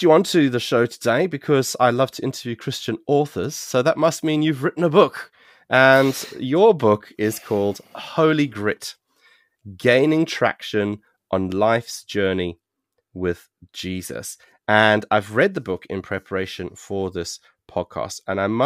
you onto the show today because I love to interview Christian authors. So that must mean you've written a book. And your book is called Holy Grit Gaining Traction on Life's Journey with Jesus. And I've read the book in preparation for this podcast. And I